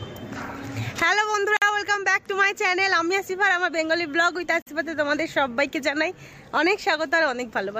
my channel আমি আসিফার আমার Bengali blog with আসিফাতে তোমাদের সবাইকে জানাই অনেক স্বাগত আর অনেক ভালোবাসা